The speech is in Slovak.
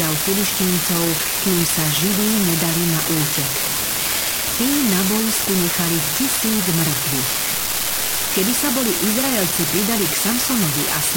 filištíncov, kým sa živí nedali na útek. Tí na boisku nechali tisíc mŕtvych. Keby sa boli Izraelci pridali k Samsonovi a